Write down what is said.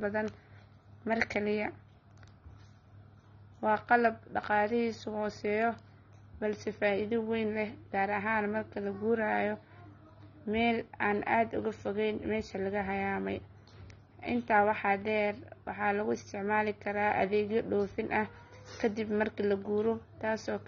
badan mar keliya. Waa qalab dhaqaalihiisu hooseeyo balse faaido weyn leh gaar ahaan marka la guurayo meel aan aad uga fogayn meesha laga hayaamay. Intaa waxaa dheer waxaa lagu isticmaali karaa adeegyo dhoofin ah kadib marka la guuro taasoo